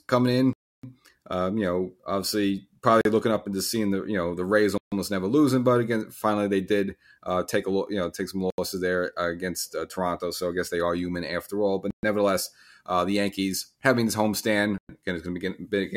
coming in, um, you know, obviously probably looking up and seeing the, you know, the Rays almost never losing, but again, finally they did uh, take a look, you know, take some losses there uh, against uh, Toronto. So I guess they are human after all. But nevertheless, uh, the Yankees having this homestand, again, it's going to begin, again